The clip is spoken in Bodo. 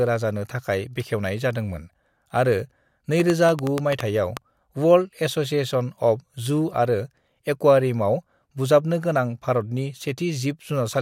रायजो-राजानो थाखाय बेखेवनाय जादोंमोन आरो 2009 मायथाइयाव वर्ल्ड एस'सिएशन अफ जु आरो एक्वेरियामआव बुजाबनोगोनां भारतनि सेथि जिब-जुनारसालि